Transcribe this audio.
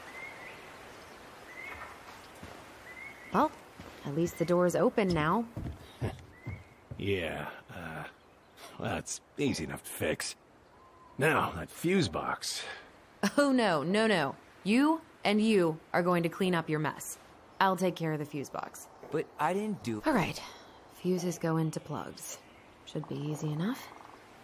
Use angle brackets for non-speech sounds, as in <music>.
least the door is open now. <laughs> yeah, uh, well, that's easy enough to fix. Now, that fuse box. <laughs> Oh, no, no, no. You and you are going to clean up your mess. I'll take care of the fuse box. But I didn't do... All right. Fuses go into plugs. Should be easy enough.